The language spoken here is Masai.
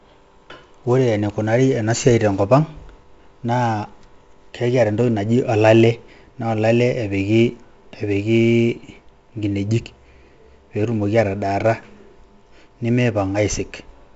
Ore enikunari ena siai tenkop ang' naa kekiata entoki naji olale, naa olale epiki epiki nkinejik pee etumoki atadaata nemipang' aisik.